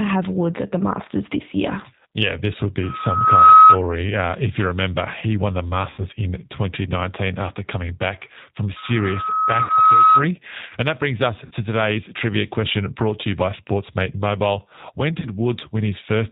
have Woods at the Masters this year. Yeah, this would be some kind of story. Uh, if you remember, he won the Masters in 2019 after coming back from serious back surgery. And that brings us to today's trivia question brought to you by Sportsmate Mobile. When did Woods win his first